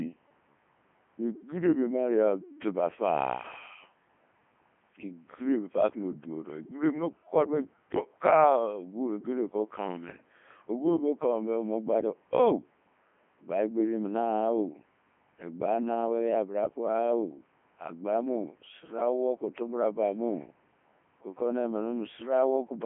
mi be eqirebe ema riya diba ka eqire pa kene odumodo eqirebe okor be shoka be eqire ko kame ogbe be oh ba eqberi emu naghah o eqbraname iya bra puagha o agbamo sra owou ko otobra bamo kukone emene sra owou ko